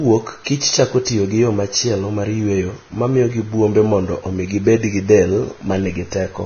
wuok kich chako tiyo gi yo machielo mar yweyo mamiyogi bwombe mondo omi gibed gi del ma nigi teko.